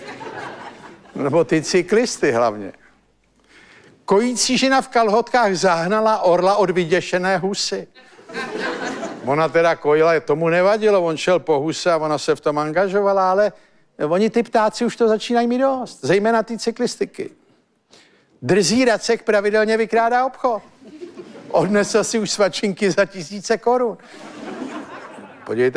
Nebo ty cyklisty hlavně. Kojící žena v kalhotkách zahnala orla od vyděšené husy. Ona teda kojila, tomu nevadilo, on šel po huse a ona se v tom angažovala, ale oni ty ptáci už to začínají mít dost, zejména ty cyklistiky. Drzí Racek pravidelně vykrádá obchod odnesl si už svačinky za tisíce korun. Podívejte